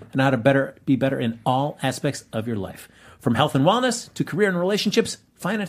on how to better be better in all aspects of your life, from health and wellness to career and relationships, finances,